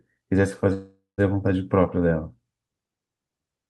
quisesse fazer a vontade própria dela.